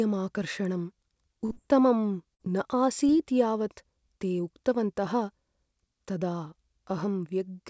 आकर्षणम् उत्तमं न आसीत् यावत् ते उक्तवन्तः तदा अहं व्यग्रः